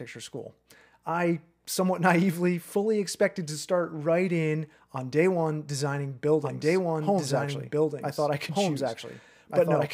school. I somewhat naively fully expected to start right in on day one designing buildings, homes actually. I thought I could choose. But no,